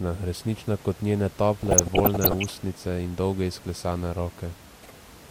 resnična kot njene tople, voljne ustnice in dolge, izklesane roke.